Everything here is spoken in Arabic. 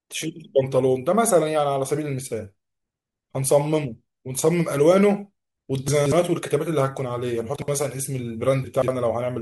تيشيرت بنطلون ده مثلا يعني على سبيل المثال هنصممه ونصمم الوانه والديزاينات والكتابات اللي هتكون عليه هنحط مثلا اسم البراند بتاعنا لو هنعمل